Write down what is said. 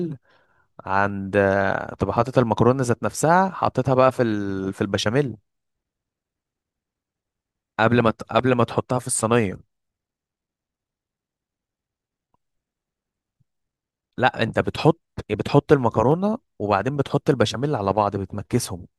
عند آه، بتبقى حاطط المكرونه ذات نفسها حاططها بقى في ال... في البشاميل قبل ما ت- قبل ما تحطها في الصينيه لا انت بتحط بتحط المكرونه وبعدين بتحط البشاميل على بعض بتمكسهم